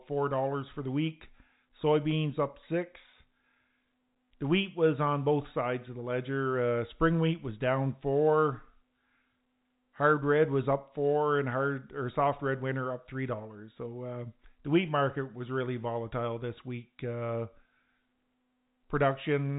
$4 for the week. Soybeans up 6 The wheat was on both sides of the ledger. Uh, spring wheat was down 4 Hard red was up 4 and hard or soft red winter up $3. So uh, the wheat market was really volatile this week. Uh, production